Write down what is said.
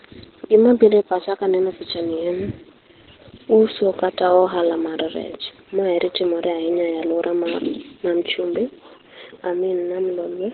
Gima bire pacha kaneno pichani en uso kata ohala mar rech. Maeri timore ahinya e aluora mar nam chumbi I mean nam Lolwe